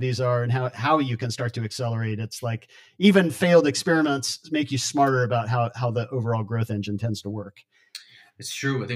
are and how how you can start to accelerate. It's like even failed experiments make you smarter about how how the overall growth engine tends to work. It's true. I